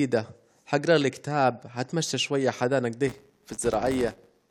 اجرالي كتبا، اتمشى شوية حدانا اكده في الزراعية